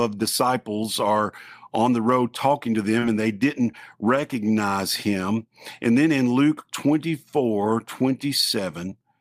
of disciples are on the road talking to them and they didn't recognize him. And then in Luke 24, 27,